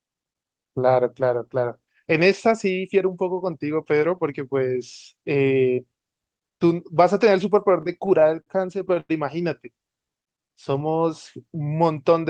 Claro, claro, claro. En esta sí difiero un poco contigo, Pedro, porque pues... eh, Tú vas a tener el superpoder de curar el cáncer, pero imagínate, somos un montón